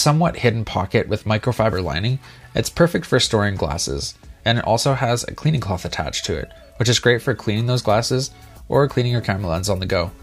somewhat hidden pocket with microfiber lining. It's perfect for storing glasses, and it also has a cleaning cloth attached to it, which is great for cleaning those glasses or cleaning your camera lens on the go.